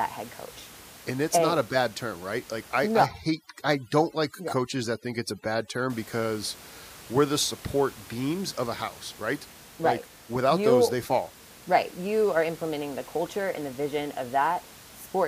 that head coach. And it's and, not a bad term, right? Like I, no. I hate I don't like yeah. coaches that think it's a bad term because we're the support beams of a house, right? right. Like without you, those they fall. Right. You are implementing the culture and the vision of that sport